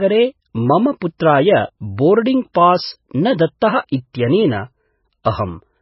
मम पुत्राय boarding pass न दत्तः इत्यनेन अहं